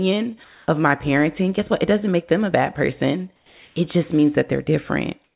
of my parenting. Guess what? It doesn't make them a bad person. It just means that they're different.